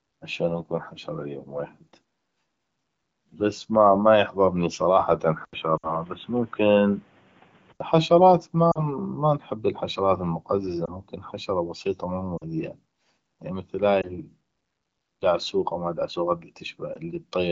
اشون نكون حشره ليوم ويحد بس ما يحظرني صراحه حشره بس ممكن حشرات ما نحب الحشرات المقززه ممكن حشره بسيطه ما مؤذية يعني مثل هاي الدعسوقه ما دعسوقه اللي تطيغ